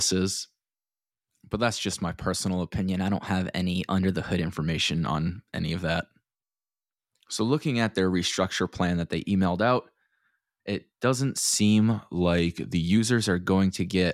is. But that's just my personal opinion. I don't have any under the hood information on any of that. So, looking at their restructure plan that they emailed out, it doesn't seem like the users are going to get